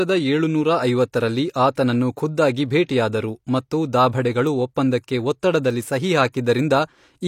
ಏಳುನೂರ ಐವತ್ತರಲ್ಲಿ ಆತನನ್ನು ಖುದ್ದಾಗಿ ಭೇಟಿಯಾದರು ಮತ್ತು ದಾಭಡೆಗಳು ಒಪ್ಪಂದಕ್ಕೆ ಒತ್ತಡದಲ್ಲಿ ಸಹಿ ಹಾಕಿದ್ದರಿಂದ